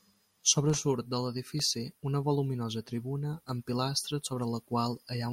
Sobresurt de l'edifici una voluminosa tribuna amb pilastres sobre la qual hi ha